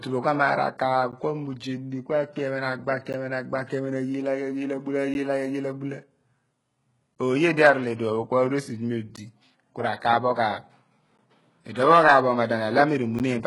ta bo ku amar bo akaaph aki ephen ku amenen agba aki ephen aki ephen a ghill agula aphen aghul agho ephen oye lo arol idiphen pho ku aru esi di mi odi ku rukaaph oghaaph iduon moghaaph omadem ehmi re minun